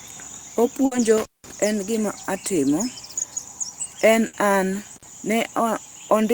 Opuonjo en gima atimo, en an'', ne